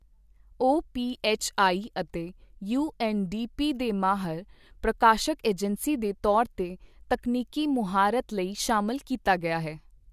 OPHI ਅਤੇ UNDP ਦੇ ਮਾਹਰ, ਪ੍ਰਕਾਸ਼ਕ ਏਜੰਸੀ ਦੇ ਤੌਰ ਤੇ ਤਕਨੀਕੀ ਮੁਹਾਰਤ ਲਈ ਸ਼ਾਮਲ ਕੀਤਾ ਗਿਆ ਹੈ।